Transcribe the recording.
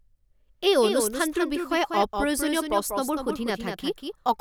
এই অনুষ্ঠানটোৰ বিষয়ে অপ্ৰয়োজনীয় প্ৰশ্নবোৰ সুধি নাথাকি